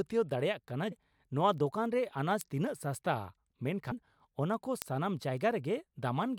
ᱯᱟᱹᱛᱭᱟᱹᱣ ᱫᱟᱲᱮᱭᱟᱜ ᱠᱟᱱᱟ ᱱᱚᱶᱟ ᱫᱚᱠᱟᱱ ᱨᱮ ᱟᱱᱟᱡ ᱛᱤᱱᱟᱹᱜ ᱥᱟᱥᱛᱟᱼᱟ ,ᱢᱮᱱᱠᱷᱟᱱ ᱚᱱᱟᱠᱚ ᱥᱟᱱᱟᱢ ᱡᱟᱭᱜᱟ ᱨᱮᱜᱮ ᱫᱟᱢᱟᱱ